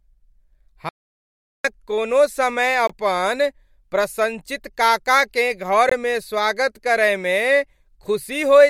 कोनो समय अपन प्रसन्नचित्त काकाकेँ घरमे स्वागत करयमे खुशी होइत